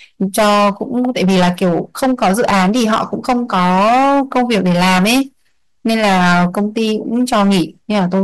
cho cũng tại vì là kiểu không có dự án thì họ cũng không có công việc để làm ấy nên là công ty cũng cho nghỉ nên là tôi